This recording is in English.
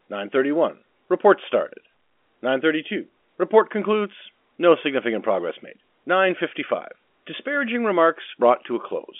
9.31. Report started. 932. Report concludes no significant progress made. 955. Disparaging remarks brought to a close.